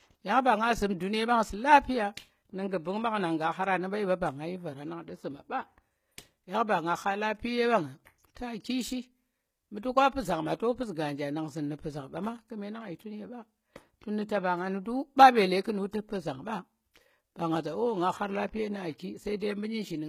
yang ba nga zu̱m lapiya nu̱ ngubung mɓangnang nga khara nu̱ mɓai ɓa ba nga yi vara nang nɗu gna ɓa yang ba nga kha lapiye mɓa nga tu̱ aa chi si, mu̱ toka mpu̱zhang ma, to mpu̱zh ngganja nang zu̱n nu̱ mpu̱zha ma ɓa, kume nang yi tun ye ɓa, tun nu̱ taba nga nu̱ nɗu̱k ɓa, belle ƙu̱ ndu̱k mpu̱zhang ɓa, ba nga za ohoh nha khar lapiye nu̱ aa ki sai dai mu nu̱zhin